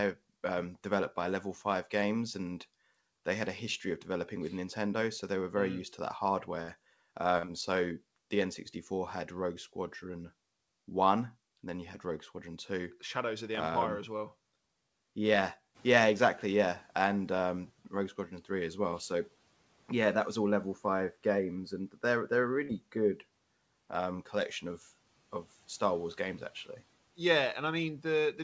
they're um, developed by Level Five Games and. They had a history of developing with Nintendo, so they were very mm. used to that hardware. Um, so the N64 had Rogue Squadron 1, then you had Rogue Squadron 2. Shadows of the um, Empire um, as well. Yeah, yeah, exactly, yeah. And um, Rogue Squadron 3 as well. So, yeah, that was all level 5 games, and they're, they're a really good um, collection of, of Star Wars games, actually. Yeah, and I mean the the